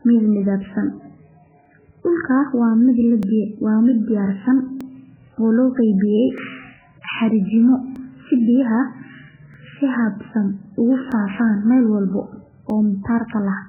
mid nidhamsam, dhulka wa mid diyarsan oo loo qeybiye harajimo sii biyaha sii hadsan oo ku fafan melwalbo oo matarka laaho.